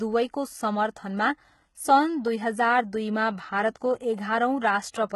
दुवैको समर्थनमा सन् दुई हजार दुईमा भारतको एघारौँ राष्ट्रपति